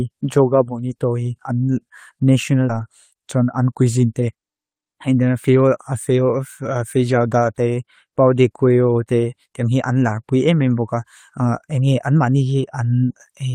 joga boni to hei, an national topta, tson an cuisine te. Hei, feo fejao da te, pao de cueo te, tem hei an larpui ema ema boka. Hei, an mani hei,